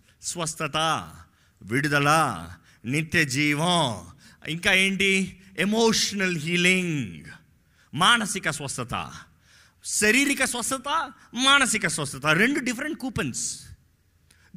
స్వస్థత విడుదల నిత్య జీవం ఇంకా ఏంటి ఎమోషనల్ హీలింగ్ మానసిక స్వస్థత శారీరక స్వస్థత మానసిక స్వస్థత రెండు డిఫరెంట్ కూపన్స్